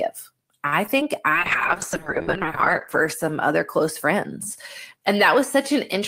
give. I think I have some room in my heart for some other close friends. And that was such an